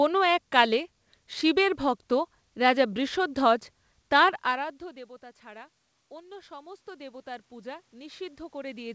কোনো এক কালে শিবের ভক্ত রাজা বৃষধ্বজ তাঁর আরাধ্য দেবতা ছাড়া অন্য সমস্ত দেবতার পূজা নিষিদ্ধ করে দিয়েছিলেন।